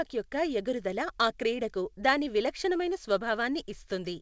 కాక్ యొక్క ఎగురుదల ఆ క్రీడకు దాని విలక్షణమైన స్వభావాన్ని ఇస్తుంది.